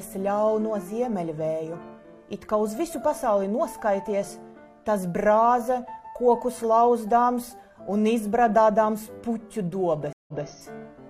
ļauno ziemeļvēju. It kā uz visu pasauli noskaities, tas brāza kokus lauzdāms un izbradādāms puķu dobes.